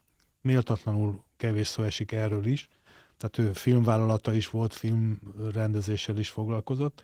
méltatlanul kevés szó esik erről is, tehát ő filmvállalata is volt, filmrendezéssel is foglalkozott,